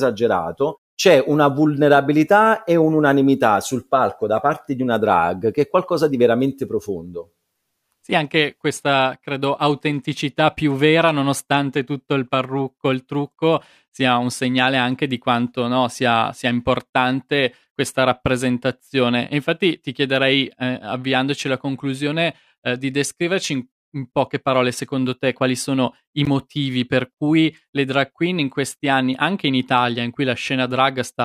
esagerato, c'è una vulnerabilità e un'unanimità sul palco da parte di una drag che è qualcosa di veramente profondo. Sì, anche questa, credo, autenticità più vera, nonostante tutto il parrucco, il trucco, sia un segnale anche di quanto no, sia, sia, importante questa rappresentazione. E infatti ti chiederei, eh, avviandoci alla conclusione, eh, di descriverci in in poche parole, secondo te, quali sono i motivi per cui le drag queen in questi anni, anche in Italia, in cui la scena drag sta